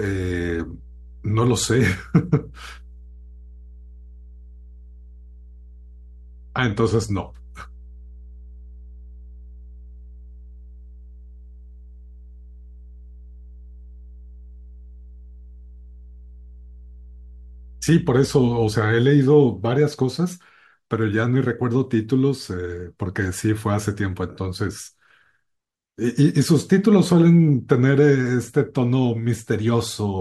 eh, no lo sé. Ah, entonces no. Sí, por eso, o sea, he leído varias cosas, pero ya ni recuerdo títulos, eh, porque sí fue hace tiempo, entonces. Y, y- y sus títulos suelen tener eh, este tono misterioso,